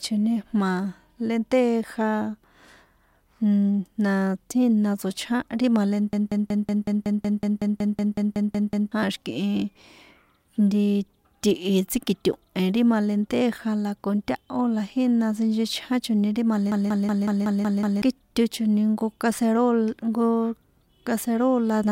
jma̱ lenteja na jína tsochján ri jma̱ lenteja chájan xi̱kihi nti ti̱hi tsíkiṭo̱he ri jma̱ lenteja la kon táhó la jína sinchechjáchoni ri jma̱ tsákitochoni ijnko caeroo jnko cacerola na